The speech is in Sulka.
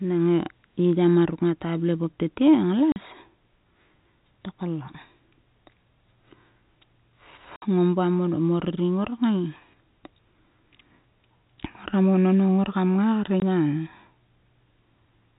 ko